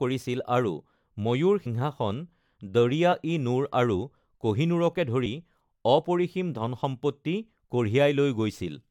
কৰিছিল আৰু ময়ূৰ সিংহাসন, দৰিয়া-ই-নুৰ আৰু কহিনুৰকে ধৰি অপৰিসীম ধন-সম্পত্তি কঢ়িয়াই লৈ গৈছিল।